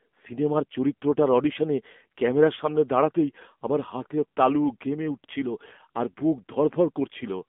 সিনেমার চরিত্রটার অডিশনে ক্যামেরার সামনে দাঁড়াতেই আমার হাতের তালু ঘেমে উঠেছিল আর বুক ধড়ফড় করছিল।